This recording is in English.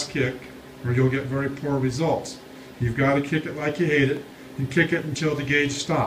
kick or you'll get very poor results. You've got to kick it like you hate it and kick it until the gauge stops.